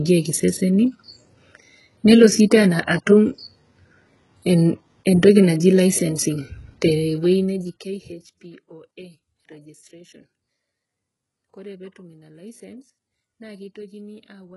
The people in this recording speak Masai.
nairagieki iseseni Nelo sii teena atum entoki naji licensing te ewueji naji KHPOA Registration, kore pee etum ina license naa keitoki aawuo